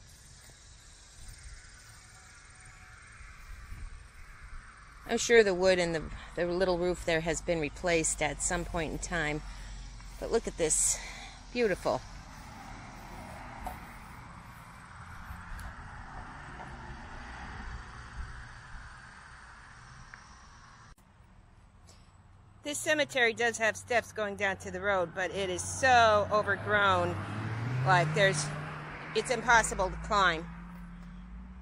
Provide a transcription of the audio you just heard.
I'm sure the wood and the, the little roof there has been replaced at some point in time. But look at this. Beautiful. This cemetery does have steps going down to the road, but it is so overgrown. Like there's, it's impossible to climb.